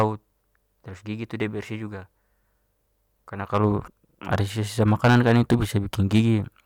terus gigi tu dia bersih juga. Karena kalau ada sisa-sisa makanan kan itu bisa bikin gigi